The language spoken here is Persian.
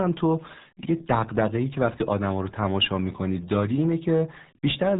تو یه دغدغه ای که وقتی ها رو تماشا میکنی داری اینه که بیشتر از